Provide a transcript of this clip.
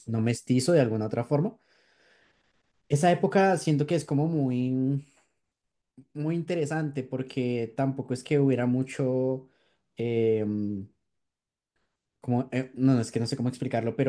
no mestizo de alguna otra forma. Esa época siento que es como muy, muy interesante porque tampoco es que hubiera mucho, em, como, eh, no, no, es que no sé cómo explicarlo,